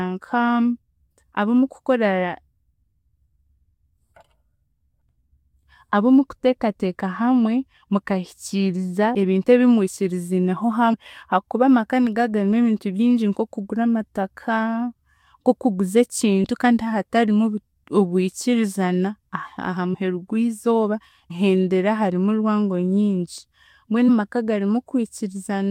Nanka abumukukora, abumukuteekateeka hamwe mukahikiiriza ebintu ebi mwikiriziineho hamwe, ahaakuba amaka nigaba garimu ebintu byingi nk'oku okugura amataka, nk'okuguza ekintu kandi haahatarimu obuta obwikirizana ahaamuheru gwizooba, nimuhendera harimu rwango nyingi, mbwenu amaka garimu kwikirizana,